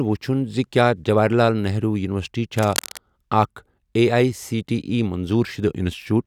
وُچھُن زِ کیٛاہ جواہر لال نہروٗ یُنورسِٹی چھا اکھ A I C T E منظور شُدٕ اِنسٹِٹیوٗٹ؟